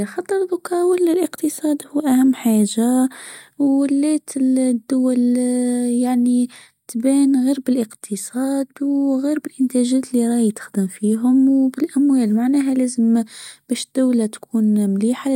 خطر البوكا والاقتصادي هو أهم حاجة وليت الدول يعني تبان غير بالإقتصاد وغير بالإنتاجات لي راى تخدم فيهم وبالأموال معناها لازم باش الدولة تكون مليحة